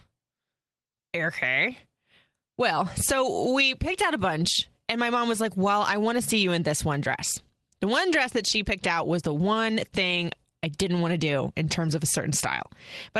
okay. Well, so we picked out a bunch, and my mom was like, well, I want to see you in this one dress. The one dress that she picked out was the one thing I didn't want to do in terms of a certain style. But